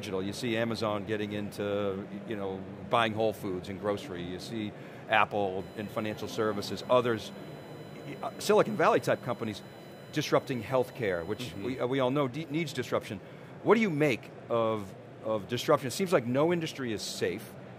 digital. You see Amazon getting into, you know, buying Whole Foods and grocery. You see Apple in financial services, others, uh, Silicon Valley type companies disrupting healthcare, which mm -hmm. we, uh, we all know needs disruption. What do you make of of disruption. It seems like no industry is safe.